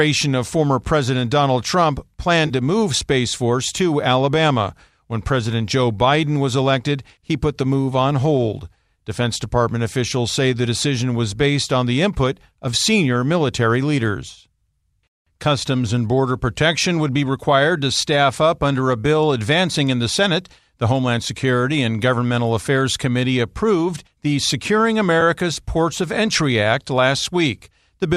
of former President Donald Trump planned to move Space Force to Alabama. When President Joe Biden was elected, he put the move on hold. Defense Department officials say the decision was based on the input of senior military leaders. Customs and Border Protection would be required to staff up under a bill advancing in the Senate. The Homeland Security and Governmental Affairs Committee approved the Securing America's Ports of Entry Act last week. The